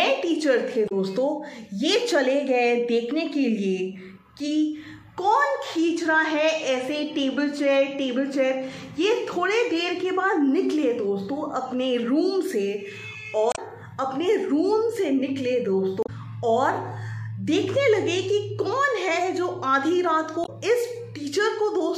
teacher थे दोस्तों ये चले गए देखने के लिए कि कौन खींच रहा है ऐसे टेबल चेयर टेबल चेयर ये थोड़े देर के बाद निकले दोस्तों अपने रूम से और अपने रूम से निकले दोस्तों और देखने लगे कि कौन है जो आधी रात को इस टीचर को दोस्तों